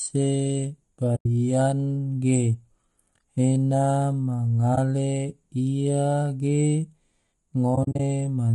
se baliyan ge, ena ma ngale ia ge, ngone